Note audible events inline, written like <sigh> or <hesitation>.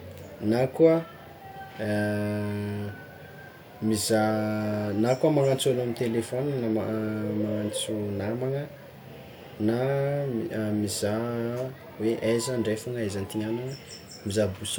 na koa <hesitation> mizaha na koa magnantso olo amy telefôny na magnantso namagna na mizaha hoe aiza andrefana aiza antignagnana mizaha